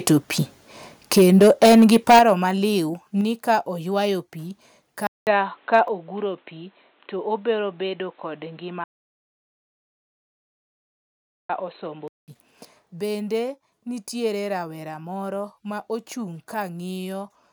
keto pii kendo en gi paro maliw ni ka oywayo pii kata ka oguro pii to obro bedo kod ngima ka osombo pii. Bende nitie rawera moro ma ochung' ka ng'iyo